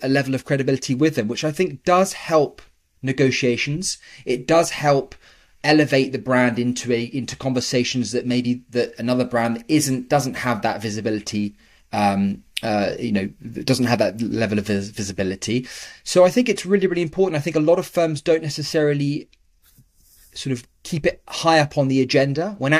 a level of credibility with them, which I think does help negotiations. It does help elevate the brand into a into conversations that maybe that another brand is not isn't doesn't have that visibility um, uh, you know doesn't have that level of vis- visibility so i think it's really really important i think a lot of firms don't necessarily sort of keep it high up on the agenda when